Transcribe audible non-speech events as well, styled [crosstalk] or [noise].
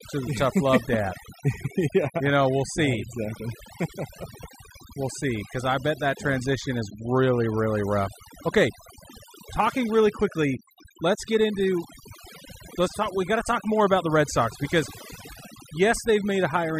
to the tough [laughs] love dad. [laughs] yeah, you know, we'll see yeah, exactly. [laughs] we'll see because I bet that yeah. transition is really really rough. Okay, talking really quickly. Let's get into let's talk. We got to talk more about the Red Sox because yes, they've made a hiring